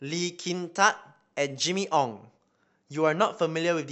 Lee Kin Tat and Jimmy Ong you are not familiar with